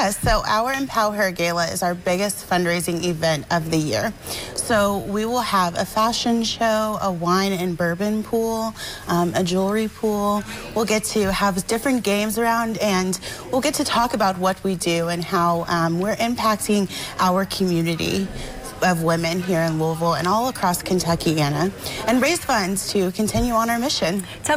so our Empower Her Gala is our biggest fundraising event of the year. So we will have a fashion show, a wine and bourbon pool, um, a jewelry pool, We'll get to have different games around and we'll get to talk about what we do and how um, we're impacting our community of women here in Louisville and all across Kentuckiana, and raise funds to continue on our mission. Tell